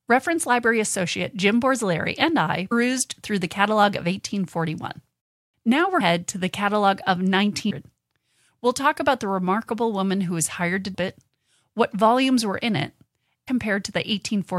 Reference Library Associate Jim Borzilleri and I perused through the catalog of 1841. Now we're ahead to the catalog of 1900. We'll talk about the remarkable woman who was hired to it, what volumes were in it, compared to the 1841